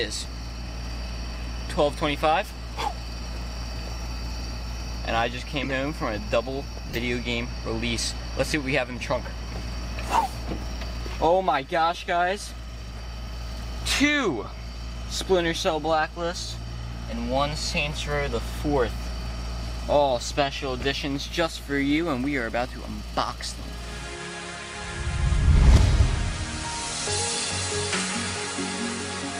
is 12.25, and I just came home from a double video game release. Let's see what we have in the trunk. Oh my gosh, guys. Two Splinter Cell Blacklist and one Saints Row the Fourth. All special editions just for you, and we are about to unbox them.